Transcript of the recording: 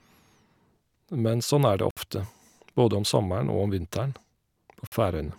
Men sånn er det ofte både om sommeren og om vinteren på Færøyene.